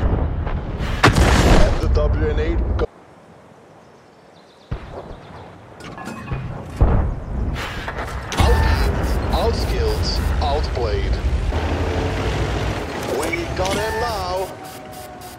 And the WN8 outskilled, outplayed.